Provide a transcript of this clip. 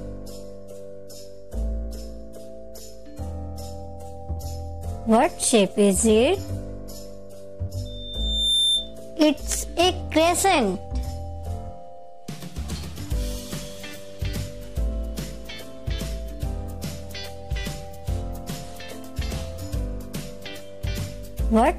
What shape is it? It's a crescent. What